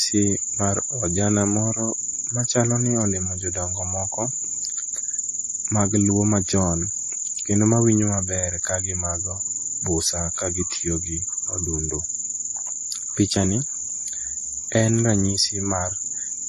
mar ojana moro machaloni olimo jodongo moko mag luo machon kendo mawinjo maber kagimadho busa ka gitio gi odundu. Picha ni en ranyisi mar